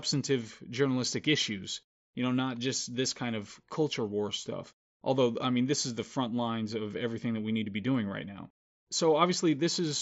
substantive journalistic issues you know, not just this kind of culture war stuff. Although, I mean, this is the front lines of everything that we need to be doing right now. So, obviously, this is